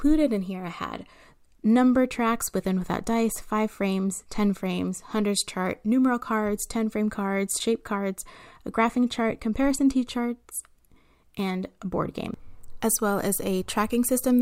included in here, I had number tracks with and without dice, five frames, 10 frames, hundreds chart, numeral cards, 10 frame cards, shape cards, a graphing chart, comparison T charts, and a board game, as well as a tracking system